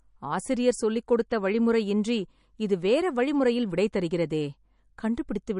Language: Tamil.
ஆசிரியர் சொல்லிக் கொடுத்த வழிமுறை இன்றி இது வேற வழிமுறையில் விடை தருகிறதே.. கண்டுபிடித்து